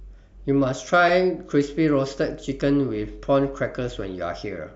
YOU must Try Crispy Roasted Chicken with Prawn Crackers when YOU Are here